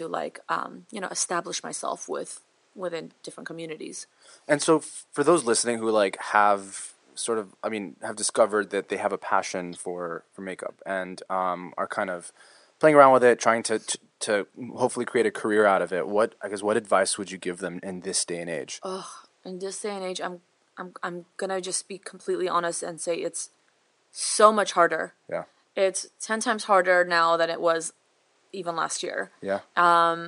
like um, you know establish myself with within different communities. And so, f- for those listening who like have sort of, I mean, have discovered that they have a passion for for makeup and um, are kind of playing around with it, trying to, to, to hopefully create a career out of it, what I guess what advice would you give them in this day and age? Oh, in this day and age, I'm I'm I'm gonna just be completely honest and say it's so much harder. Yeah, it's ten times harder now than it was even last year. Yeah, um,